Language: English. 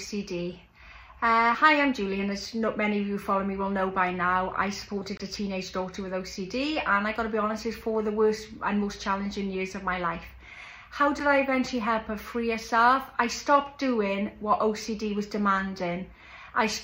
OCD? Uh, hi, I'm Julie, and as not many of you who follow me will know by now, I supported a teenage daughter with OCD, and I got to be honest, it's four of the worst and most challenging years of my life. How did I eventually help her free herself? I stopped doing what OCD was demanding. I